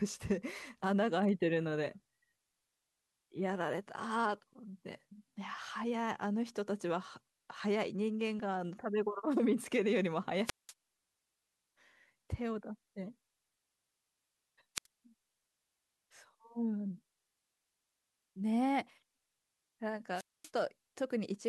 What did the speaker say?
して穴が開いてるので。やられたーと思って。いや、早い。あの人たちはは早い。人間があの食べ頃を見つけるよりも早手を出して。うん。ねえ。なんか、と、特にイチ